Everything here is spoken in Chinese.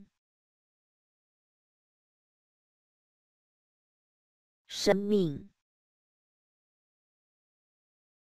生命，